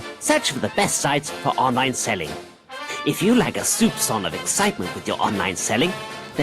search for the best sites for online selling. If you like a soupçon of excitement with your online selling, then